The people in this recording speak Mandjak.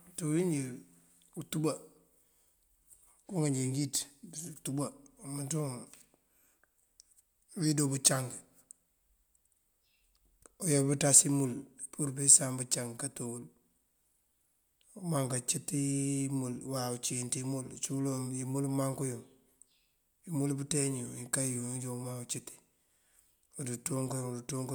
ţí bíwínjí untúba, ngënko nganjee ngëwíţ ací ngëtúba umënţawun ajoo undo bëncang. Uyá pënţas imul pur pëyeencësan bëncang wul kato wël. Umaŋ kancëti imul uwaw ceent imul, uncí uloŋ imul bëmangú yun imul bënteen yun ikay yun yël injoona umaŋ incëti. Wul ţúunkarul ţúunkarul